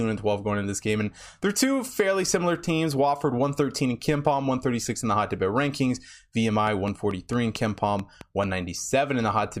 and 12 going into this game. And they're two fairly similar teams. Wofford 113 and KenPom, 136 in the hot tip bet rankings. VMI 143 and KenPom 197 in the hot tip